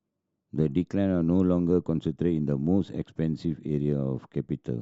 the decline are no longer in the most expensive area of capital